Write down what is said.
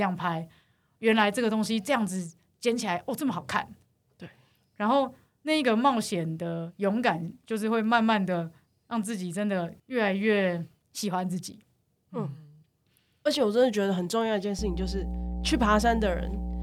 样拍，原来这个东西这样子剪起来哦这么好看，对，然后那个冒险的勇敢就是会慢慢的让自己真的越来越喜欢自己，嗯。而且我真的觉得很重要一件事情就是，去爬山的人，